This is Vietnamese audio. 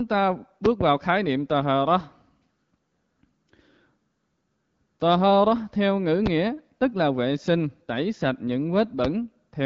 ta bước vào khái niệm Tahara. Tahara theo ngữ nghĩa tức là vệ sinh, tẩy sạch những vết bẩn theo